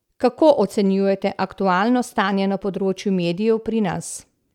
Kako ocenjujete aktualno stanje na področju medijev pri nas?